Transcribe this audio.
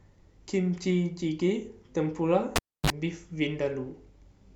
Kimchi Jjigae Tempura and Beef Vindaloo